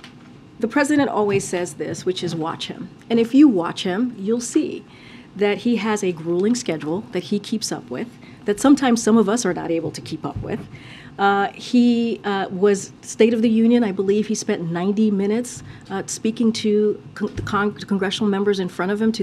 The president always says this, which is watch him, and if you watch him, you'll see that he has a grueling schedule that he keeps up with, that sometimes some of us are not able to keep up with. Uh, he uh, was State of the Union. I believe he spent 90 minutes uh, speaking to con- con- congressional members in front of him, to